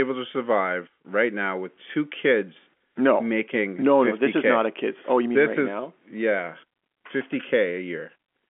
able to survive right now with two kids? No, making no, 50K? no. This is not a kids. Oh, you mean this right is now? yeah, 50k a year.